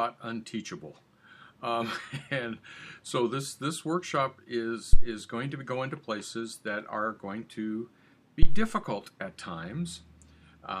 thought unteachable. Um, and so this this workshop is is going to go into places that are going to be difficult at times